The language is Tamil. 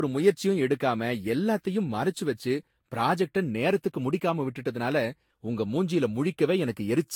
ஒரு முயற்சியும் எடுக்காம எல்லாத்தையும் மறைச்சு வச்சு ப்ராஜெக்ட நேரத்துக்கு முடிக்காம விட்டுடதுனால உங்க மூஞ்சியில முழிக்கவே எனக்கு எரிச்சலா